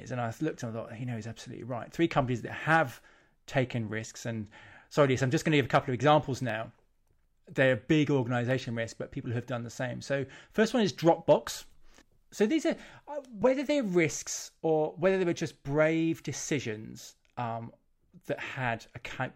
and I looked and I thought, he knows absolutely right. Three companies that have taken risks, and sorry, I'm just going to give a couple of examples now. They're a big organization risk, but people who have done the same. So first one is Dropbox. So these are uh, whether they're risks or whether they were just brave decisions um, that had a